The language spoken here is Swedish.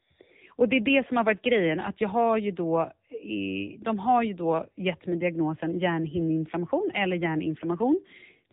Och Det är det som har varit grejen. Att jag har ju då, de har ju då gett mig diagnosen hjärnhinneinflammation eller hjärninflammation